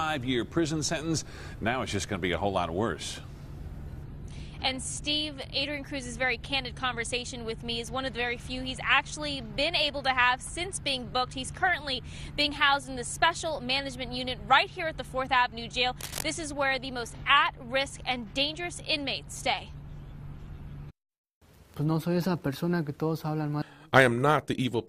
prison sentence. Now it's just going to be a whole lot worse. And Steve, Adrian Cruz's very candid conversation with me is one of the very few he's actually been able to have since being booked. He's currently being housed in the special management unit right here at the 4th Avenue Jail. This is where the most at risk and dangerous inmates stay. I am not the evil